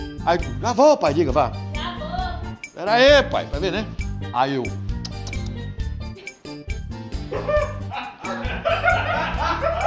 Aí, já vou, pai, diga, vá. Já vou. Pera aí, pai, vai ver, né? Aí eu,